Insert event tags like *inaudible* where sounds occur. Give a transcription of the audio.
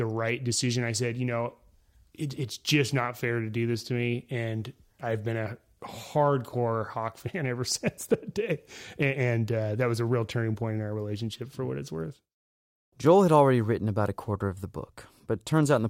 the right decision. I said, you know, it, it's just not fair to do this to me, and I've been a hardcore Hawk *laughs* fan ever since that day, and, and uh, that was a real turning point in our relationship for what it's worth. Joel had already written about a quarter of the book, but turns out in the